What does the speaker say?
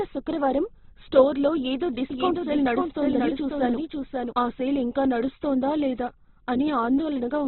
శుక్రవారం స్టోర్లో ఏదో డిస్కౌంట్ సేల్ నడుస్తోందని చూశాను. ఆ సేల్ ఇంకా నడుస్తోందా లేదా అని ఆందోళనగా